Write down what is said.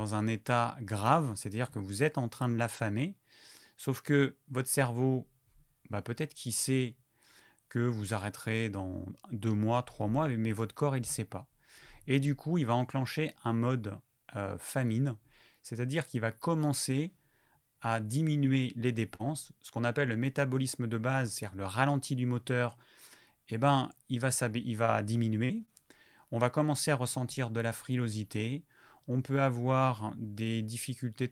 dans un état grave, c'est-à-dire que vous êtes en train de l'affamer, sauf que votre cerveau, bah, peut-être qu'il sait que vous arrêterez dans deux mois, trois mois, mais votre corps, il ne sait pas. Et du coup, il va enclencher un mode euh, famine, c'est-à-dire qu'il va commencer à diminuer les dépenses, ce qu'on appelle le métabolisme de base, c'est-à-dire le ralenti du moteur, et eh ben, il, va il va diminuer. On va commencer à ressentir de la frilosité. On peut avoir des difficultés de